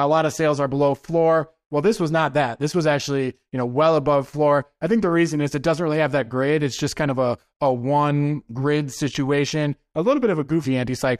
a lot of sales are below floor. Well, this was not that. This was actually, you know, well above floor. I think the reason is it doesn't really have that grid. It's just kind of a, a one grid situation, a little bit of a goofy anticyclone,